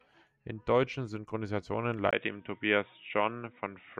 In deutschen Synchronisationen leiht ihm Tobias John von